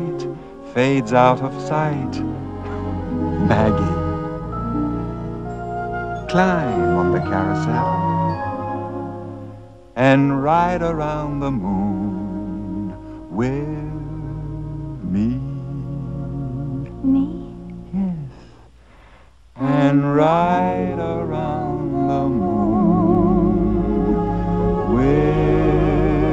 fades out of sight. Maggie. Climb on the carousel and ride around the moon with